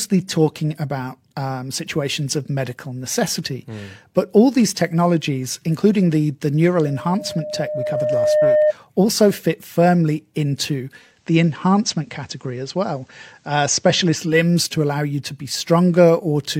talking about um, situations of medical necessity. Mm. But all these technologies, including the, the neural enhancement tech we covered last week, also fit firmly into the enhancement category as well. Uh, specialist limbs to allow you to be stronger or to